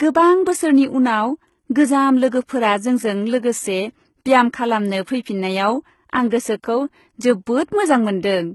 गोबां बोसोरनि उनाव गोजाम लोगोफोरा जोंजों लोगोसे ब्याम खालामनो फैफिन्नायाव आं गोसोखौ जोबोद मोजां मोनदों।